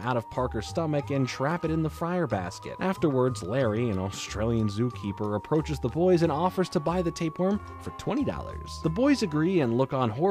out of Parker's stomach and trap it in the frying fire basket. Afterwards, Larry, an Australian zookeeper, approaches the boys and offers to buy the tapeworm for $20. The boys agree and look on